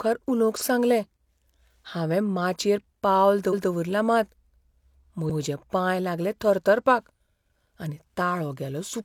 उलोवंक सांगलें. हावें माचयेर पावल दवरलां मात, म्हजे पांय लागले थरथरपाक आनी ताळो गेलो